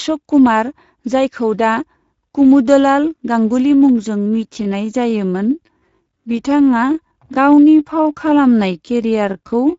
अशक कुमार, जायखौ दा कुमुदलाल गांगुली मुंजों मिथिनाय जायोमोन, बिथाङा गावनि फाव खालामनाय केरियारखौ